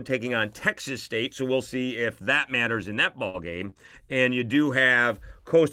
taking on Texas State, so we'll see if that matters in that ball game. And you do have coastal